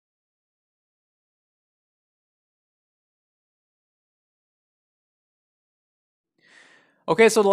Okay, so the